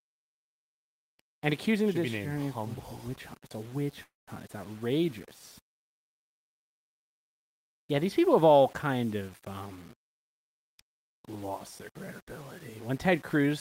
and accusing the Should Humble. of witch hunt. It's a witch hunt. It's outrageous. Yeah, these people have all kind of um, lost their credibility. When Ted Cruz